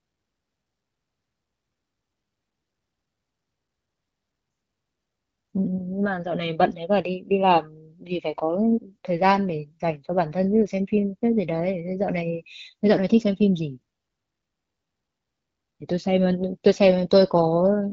Ừ, nhưng mà dạo này bận thế và đi đi làm thì phải có thời gian để dành cho bản thân như xem phim cái gì đấy. Thế dạo này thế dạo này thích xem phim gì? Để tôi xem tôi xem tôi có